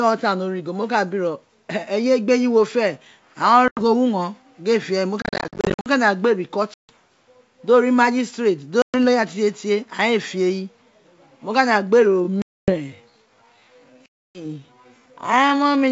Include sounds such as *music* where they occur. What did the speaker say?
water ni gho mi ka bino eye egbe eyiwe wo fe ain origho wun mo gin ee fe mo kada gbe re mo ka da ghe ri culti de ri magisatrate do ri laweyer tei tie tei ain ei fe eyi *noise* wo ka da gbe re omiren in ain mummy